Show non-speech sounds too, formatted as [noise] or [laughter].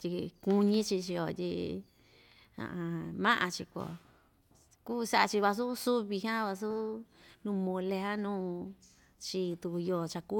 tyi kuñi‑chi chii‑yo tyi [hesitation] maꞌan‑chi k uu‑yo kuu saꞌa‑chi vasu suvi [hesitation] vasu nuu muli [hesitation] nuu chii tuku yoo cha